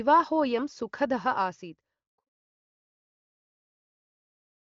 विवाहोयं सुखदः आसीत्, खुर्रम् तस्यां निष्ठावान् अन्ववर्तत।